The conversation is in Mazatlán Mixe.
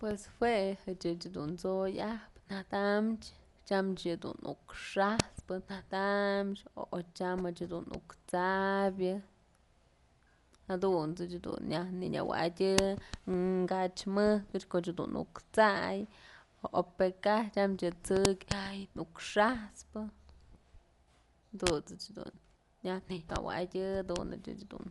Pues jue jëchëch t'soy ajpë nadachë tyam yëdun nuk xat'spë nadamchë tyamëch dun nuk t'sabyë jadunt's ëch dun nyaj nënyëwa'adyë kach mëjkëch koch jedun nuk t'say o pë kaj tyam je'e t'sëk a'ay nuk xat'spë dunt's dun ëch nyaj nënyëwa'adyë jadun dun